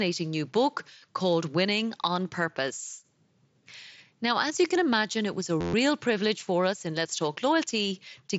new book called Winning on Purpose. Now, as you can imagine, it was a real privilege for us in Let's Talk Loyalty to